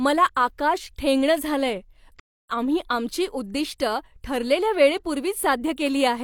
मला आकाश ठेंगणं झालंय, आम्ही आमची उद्दिष्टं ठरलेल्या वेळेपूर्वीच साध्य केली